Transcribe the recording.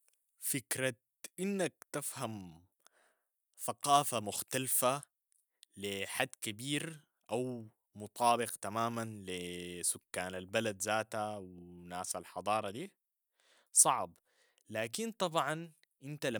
فكرة إنك تفهم ثقافة مختلفة لحد كبير أو مطابق تماماً لي سكان البلد ذاتها و ناس الحضارة دي صعب، لكن طبعاً إنت